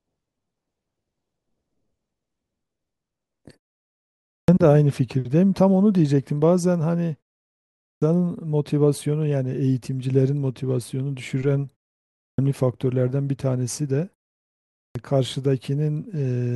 Ben de aynı fikirdeyim. Tam onu diyecektim. Bazen hani insanın motivasyonu yani eğitimcilerin motivasyonu düşüren önemli faktörlerden bir tanesi de karşıdakinin e,